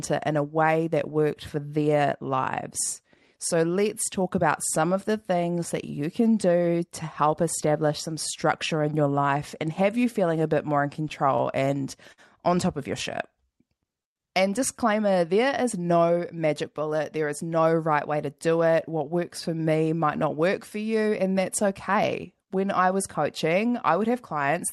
it in a way that worked for their lives. So let's talk about some of the things that you can do to help establish some structure in your life and have you feeling a bit more in control and on top of your shit. And disclaimer there is no magic bullet. There is no right way to do it. What works for me might not work for you, and that's okay. When I was coaching, I would have clients